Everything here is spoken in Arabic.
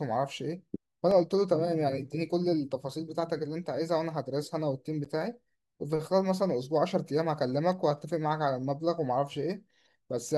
ومعرفش ايه فانا قلت له تمام يعني اديني كل التفاصيل بتاعتك اللي انت عايزها وانا هدرسها انا والتيم بتاعي وفي خلال مثلا اسبوع 10 ايام هكلمك وهتفق معاك على المبلغ ومعرفش ايه بس